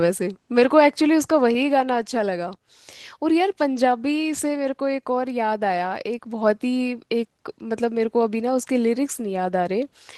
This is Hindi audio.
वैसे मेरे को एक्चुअली उसका वही गाना अच्छा लगा और यार पंजाबी से मेरे को एक और याद आया एक बहुत ही एक मतलब मेरे को अभी ना उसके लिरिक्स नहीं याद आ रहे